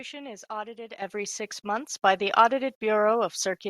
is audited every six months by the Audited Bureau of